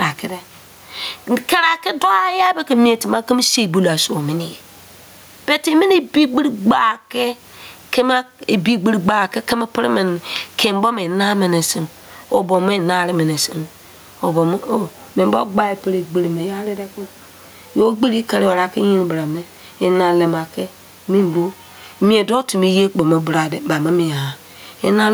akị dẹ kerị akị dọụgha yaịbo kị mịẹn timi aki mu sei bulou a sụọ mini yẹ. But emịnị ebi egbaeri gba akị kimi pri mịnị ni kịmịbọ mị e na mịnị sẹm o bọ mi e nị ari mịnị sẹm o bo mị o! Mịị bọọ gba ị prị egbari mị ye arị dẹ kị ton. Ye egberii kerị weri akị yerin bra mẹ ịnị alẹịmọ akị memi bo mịẹn dou timi yee kpọ bo mọ bra dẹ ba mụ mioengha